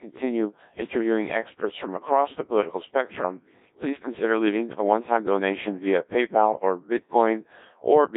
continue interviewing experts from across the political spectrum, please consider leaving a one time donation via PayPal or Bitcoin or